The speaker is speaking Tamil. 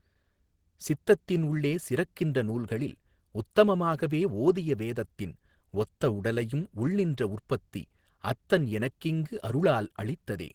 சித்தத்தின் உள்ளே சிறக்கின்ற நூல்களில்உத்தம மாகவே ஓதிய வேதத்தின்ஒத்த உடலையும் உள்நின்ற உற்பத்திஅத்தன் எனக்குஇங்கு அருளால் அளித்ததே.